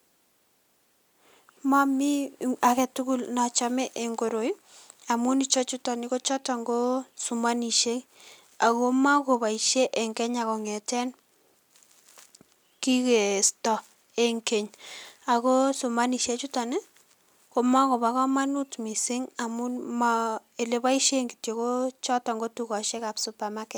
Momii aketukul nochome eng koroi amun ichechuton ih choton ko sumonisiek ako makoboisye eng Kenya kongeten kikesto eng keny ako sumonisiek chuton komokobokomunut missing amun oleboisyen kityok kotukosiekab supermarkets